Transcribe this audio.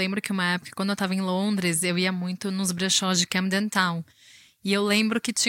lembro que uma época, quando eu estava em Londres, eu ia muito nos brechós de Camden Town. E eu lembro que tinha